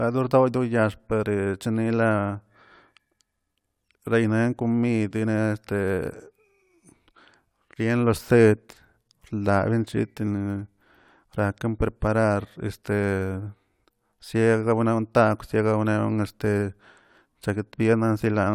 ladordoyaax rechinila, reyna komid este kien loset lavan chitene rakan preparar este siegbenawna tab siegbenawna este chaguetbiena de lam